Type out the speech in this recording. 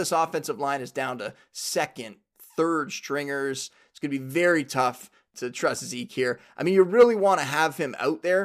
this offensive line is down to second, third stringers. It's going to be very tough to trust Zeke here. I mean, you really want to have him out there